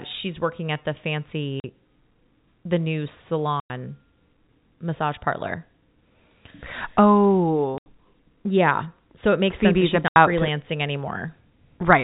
she's working at the fancy the new salon massage parlor. Oh. Yeah. So it makes Phoebe's sense that not freelancing to- anymore. Right,